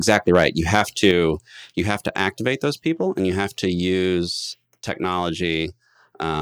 exactly right you have to you have to activate those people and you have to use technology